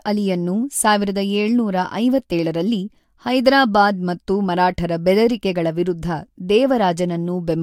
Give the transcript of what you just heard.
ಅಲಿಯನ್ನು ೧೭೫೭ರಲ್ಲಿ ಹೈದರಾಬಾದ್ ಮತ್ತು ಮರಾಠರ ಬೆದರಿಕೆಗಳ ವಿರುದ್ಧ ದೇವರಾಜನನ್ನು